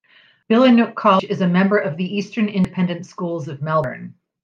Billanook College is a member of the Eastern Independent Schools of Melbourne.